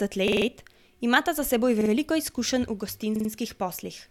let, imata za seboj veliko izkušenj v gostinskih poslih.